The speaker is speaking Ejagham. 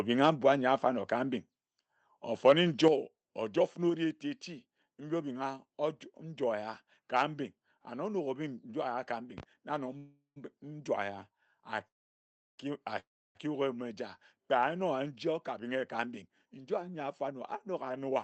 obingha mbui anyi afano ka mbing ofone njor, ojor fene ede eti eti mbobingha ojor njor eya ka mbing and onok obing njor eya ka mbing nanor mgbe njor eya aku akiyuk eyum eja tayinor oyin nji okabinghe ka mbing njor anyi afarnor anok ayinuwa